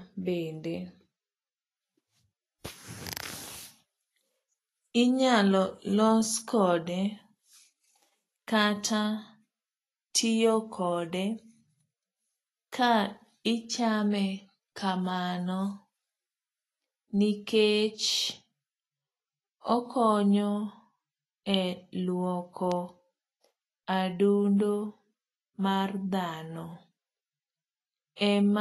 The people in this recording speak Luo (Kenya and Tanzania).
bende. Inyalo los kode kata tiyo kode ka ichame kamano nikech okonyo e luoko adundo mar dhano. Ema